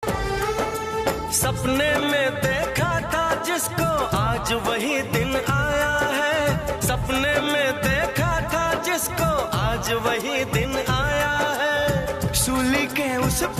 सपने में देखा था जिसको आज वही दिन आया है सपने में देखा था जिसको आज वही दिन आया है सुली के उस